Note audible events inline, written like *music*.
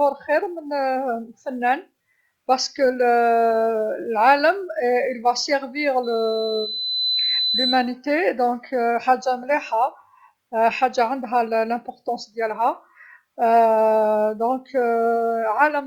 خير من فنان على خاطرش العالم راح يخدم الإنسانيه، إذا حاجه مليحه *hesitation* حاجه عندها الأهميه ديالها *hesitation* إذا *hesitation* عالم